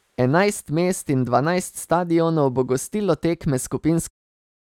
Enajst mest in dvanajst stadionov bo gostilo tekme skupinskega dela.